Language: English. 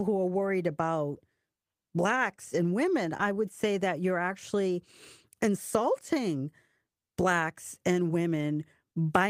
who are worried about blacks and women, I would say that you're actually insulting blacks and women by